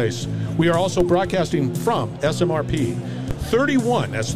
place. We are also broadcasting from SMRP 31. That's